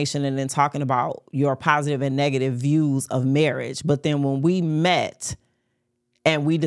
and then talking about your positive and negative views of marriage. But then when we met and we